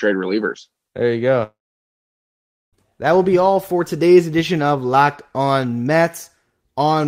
trade relievers. There you go. That will be all for today's edition of Locked On Mets. On